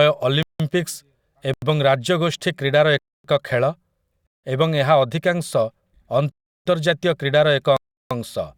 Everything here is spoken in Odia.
ଅଲିମ୍ପିକ୍ସ ଏବଂ ରାଜ୍ୟଗୋଷ୍ଠୀ କ୍ରୀଡ଼ାର ଏକ ଖେଳ ଏବଂ ଏହା ଅଧିକାଂଶ ଅନ୍ତର୍ଜାତୀୟ କ୍ରୀଡ଼ାର ଏକ ଅଂଶ । ଏହାର